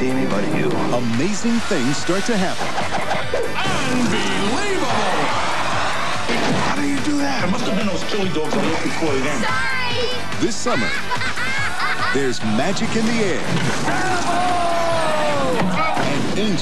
me but you. Amazing things start to happen. Unbelievable! How do you do that? It must have been those chili dogs I left before it Sorry! This summer, there's magic in the air. and